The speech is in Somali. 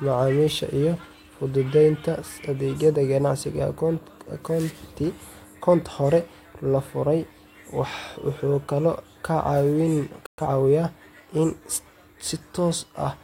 macaamiisha iyo fududeynta adeegyada ganacsiga. Akoont hore loo furay wuxuu kaloo ka caawiyaa in si toos ah